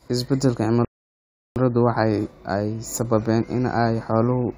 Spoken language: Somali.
Isbeddelka cimiladu waxa ay sababaysaa in ay xoolo